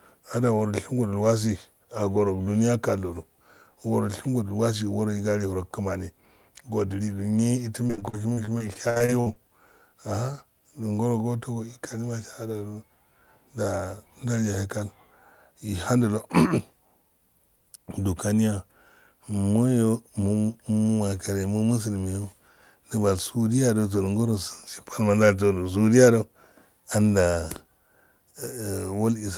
Anda woroli shem godo ilwazi agoradiniya kaldo worolshem godu ilwasi waroigali woro kmani wodilidu nye iti menkoyo sheme shemyo ishayo aha goro gotigo kalil shahaladu ndaliya hekal ihandi do do kaniya m-moyomo- makariye mo mustimyeyo dibal sadiya mgoro ilsimji palmadiso sudiyado anda ujoliskum